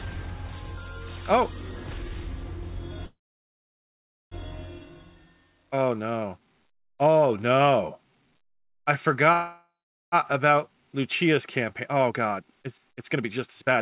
Oh. Oh, no. Oh no. I forgot about Lucia's campaign. Oh god. It's it's gonna be just as bad.